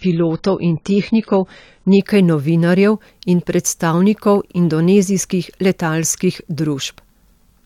pilotov in tehnikov, nekaj novinarjev in predstavnikov indonezijskih letalskih družb.